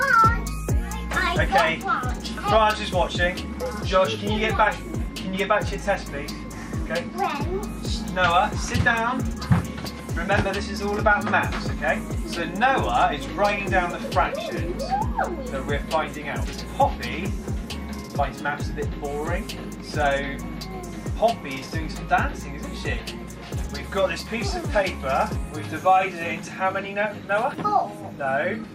got Branch. okay. Branch. Branch is watching. Josh, can you get back? Can you get back to your test, please? Okay. Branch. Noah, sit down. Remember, this is all about maths, okay? So Noah is writing down the fractions that we're finding out. Poppy finds map's a bit boring. So Poppy is doing some dancing, isn't she? We've got this piece of paper. We've divided it into how many, no Noah? Four. No.